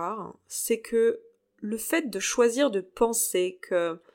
voir, c'est que le fait de choisir de penser que